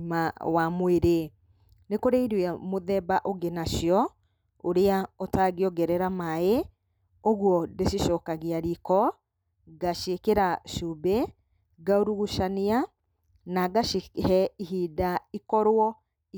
wa mwĩrĩ. Nĩ kũrĩ irio mũthemba ũngĩ nacio, ũrĩa ũtangĩongerera maĩ, ũguo ndĩcicokagia riko, ngaciĩkĩra cumbĩ, ngaurugucania na ngacihe ihinda ikorwo